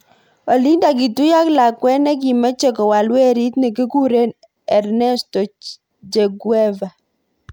Olindak kituyat ak lakwet nikimeche kowal werit nikikikure Ernesto "Che" Guevara.